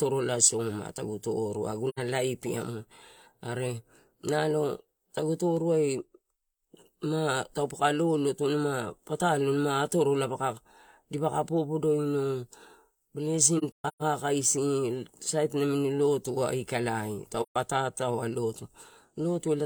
atorola soma toru aguna laip. Are nalo tagu toruai ma uma patalo ma atorola paka dipa popodoino blesin paka, kakaisi sait namin lotu aikalai, taupe ka tataua lotu, lotu elae